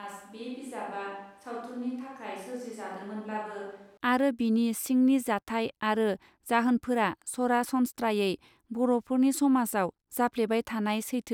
बे बिजाबा सावथुननि थाखाय सोरजि जादोंमोनब्लाबो आरो बिनि सिंनि जाथाय आरो जाहोनफोरा सरा सनस्त्रायै बरफोरनि समाजाव जाफ्लेबाय थानाय सैथोथि